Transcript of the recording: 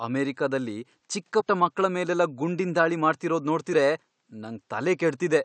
ಅಮೆರಿಕದಲ್ಲಿ ಚಿಕ್ಕಪುಟ್ಟ ಮಕ್ಳ ಮೇಲೆಲ್ಲ ಗುಂಡಿನ್ ದಾಳಿ ಮಾಡ್ತಿರೋದ್ ನೋಡ್ತಿದ್ರೆ ನಂಗ್ ತಲೆಕೆಡ್ತಿದೆ.